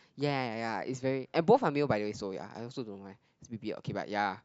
ya ya ya it's very and both are male by the way so ya I also don't like it's a bit big okay but ya